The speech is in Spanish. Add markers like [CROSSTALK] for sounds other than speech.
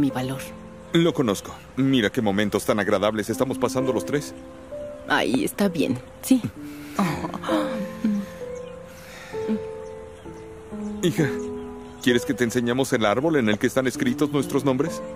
mi valor. Lo conozco. Mira qué momentos tan agradables estamos pasando los tres. Ay, está bien. Sí. [LAUGHS] Hija, ¿quieres que te enseñamos el árbol en el que están escritos nuestros nombres?